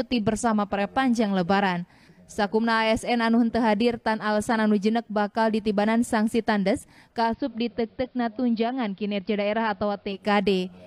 cuti bersama prepanjang lebaran. Sakumna ASN anu henteu hadir tan alasan anu jenek bakal ditibanan sanksi tandes kasub ditek-tekna tunjangan kinerja daerah atau TKD.